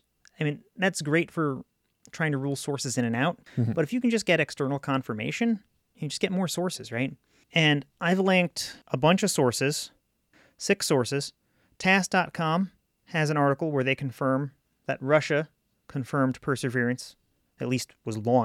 I mean, that's great for trying to rule sources in and out, mm-hmm. but if you can just get external confirmation, you just get more sources, right? And I've linked a bunch of sources, six sources, TASS.com has an article where they confirm that Russia confirmed Perseverance, at least was launched.